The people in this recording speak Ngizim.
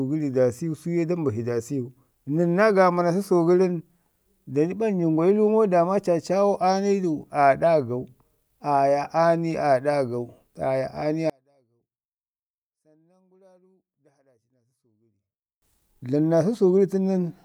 gəri da siwu. Nən naa gaamana səsu gərin nən daama caacawau aa ni du, aa ɗaagau, aa ya aani aa ɗaagau, aa ya aa ni aa ɗaggau, sannan nguraru da haɗaci naa səsu gəri. Dlamu naa səsu gəri tən nən